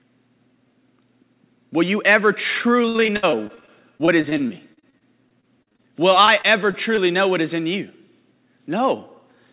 Will you ever truly know what is in me? Will I ever truly know what is in you? No.